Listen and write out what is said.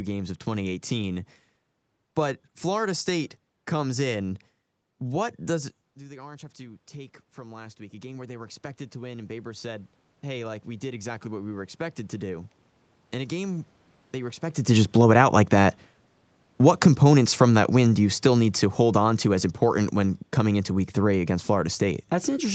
games of 2018. But Florida State comes in. What does do the Orange have to take from last week? A game where they were expected to win, and Baber said, "Hey, like we did exactly what we were expected to do," in a game they were expected to just blow it out like that. What components from that win do you still need to hold on to as important when coming into week three against Florida State? That's an interesting